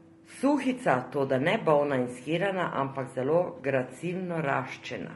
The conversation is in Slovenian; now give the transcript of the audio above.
Suhica, toda ne bolna in shirana, ampak zelo gracilno raščena.